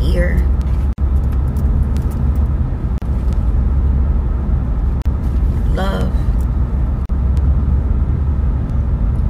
ear